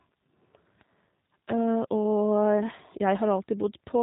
Og jeg har alltid bodd på